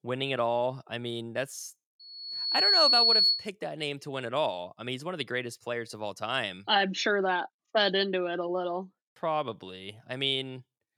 winning it all. I mean, that's I don't know if I would have picked that name to win it all. I mean, he's one of the greatest players of all time. I'm sure that fed into it a little. Probably. I mean,